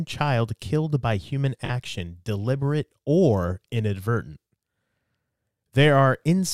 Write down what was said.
child killed by human action, deliberate or inadvertent. There are